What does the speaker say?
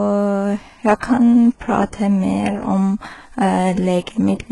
Og jeg kan prate mer om legemidler